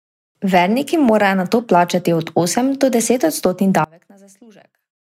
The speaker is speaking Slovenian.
Verniki morajo nato plačati od osem do desetodstotni davek na zaslužek.